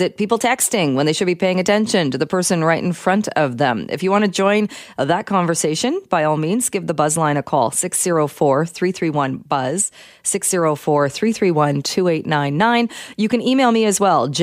it people texting when they should be paying attention to the person right in front of them? If you want to join uh, that conversation, by all means, give the Buzzline a call 604 331 was 604 331 2899. You can email me as well, Jay